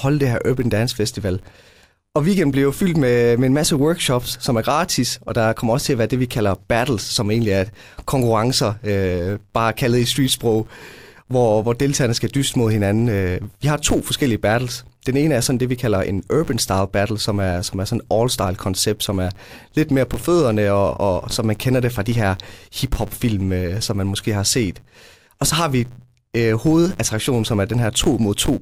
holde det her Urban Dance Festival. Og weekenden bliver jo fyldt med, med en masse workshops, som er gratis, og der kommer også til at være det, vi kalder battles, som egentlig er konkurrencer, øh, bare kaldet i streetsprog, hvor, hvor deltagerne skal dyst mod hinanden. Øh, vi har to forskellige battles. Den ene er sådan det, vi kalder en urban style battle, som er, som er sådan en all-style koncept, som er lidt mere på fødderne, og, og som man kender det fra de her hip-hop-film, øh, som man måske har set. Og så har vi øh, hovedattraktionen, som er den her 2 mod 2